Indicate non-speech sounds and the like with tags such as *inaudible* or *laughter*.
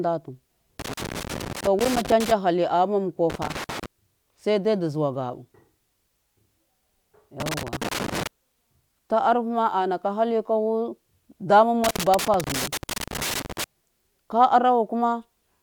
gatu do wima chanja hali a yama mukwawfa saidai du zuwa *noise* ga bu yauwa ta arfuma anaka hali kau dama moyi bafi zuwaid kaara kuma